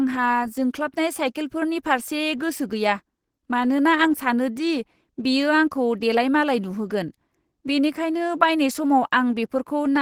आंहा जोंख्लाबनाय साइकेलफोरनि फारसे गोसो गैया, मानोना आं सानो दि बेयो आंखौ देलायमालाय नुहोगोन, बेनिखायनो बायनाय समाव आं बेफोरखौ